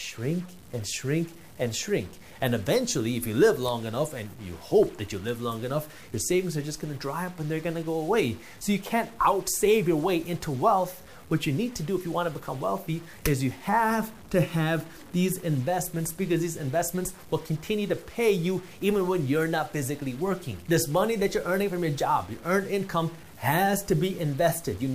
shrink and shrink and shrink. And eventually, if you live long enough, and you hope that you live long enough, your savings are just gonna dry up and they're gonna go away. So you can't outsave your way into wealth, what you need to do if you want to become wealthy is you have to have these investments because these investments will continue to pay you even when you're not physically working. This money that you're earning from your job, your earned income, has to be invested. You